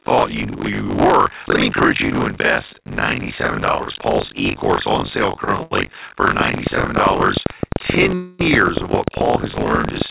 thought you, you were, let me encourage you to invest Invest $97. Paul's e course on sale currently for $97. 10 years of what Paul has learned distilled down